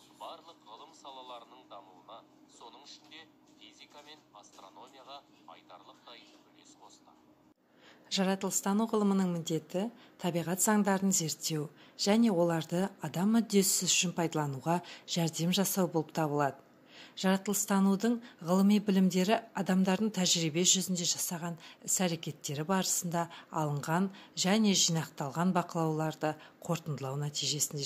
барлық ғылым салаларының дамуына соның ішінде физика мен астрономияға айтарлықтай үлес қосты жаратылыстану ғылымының міндеті табиғат заңдарын зерттеу және оларды адам мүддесі үшін пайдалануға жәрдем жасау болып табылады жаратылыстанудың ғылыми білімдері адамдардың тәжірибе жүзінде жасаған іс әрекеттері барысында алынған және жинақталған бақылауларды қорытындылау нәтижесінде